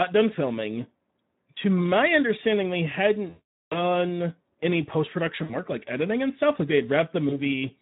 done filming. To my understanding, they hadn't done any post production work like editing and stuff. Like they had wrapped the movie